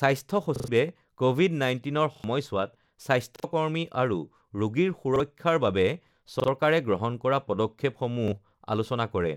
স্বাস্থ্য সচিবে কভিড ১৯ৰ সমযছোৱাত স্বাস্থ্য কৰ্মী আৰু ৰোগীৰ সুৰক্ষাৰ বাবে চৰকাৰে গ্ৰহণ কৰা পদক্ষেপসমূহ আলোচনা কৰে